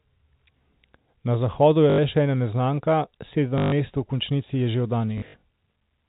Na Zahodu je le še ena neznanka, sedem mest v končnici je že oddanih.